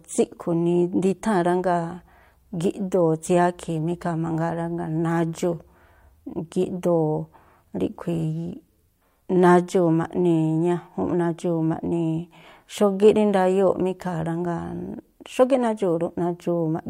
tsíꞌkhu̱ ni nditháa̱n rá, jngáa̱ gíꞌdoo̱ tsiakhi̱i̱ má ikhaa̱ mangaa rá, jngáa̱ nadxuu̱, gíꞌdoo̱ ríꞌkhui̱ nadxuu̱ ma̱ꞌnii̱ ñajunꞌ nadxuu̱ ma̱ꞌnii̱ xógíꞌ rí ndayóo̱ꞌ má ikhaa̱ rá. Jngáa̱ xógíꞌ nadxuu̱ rúꞌ. Nadxuu̱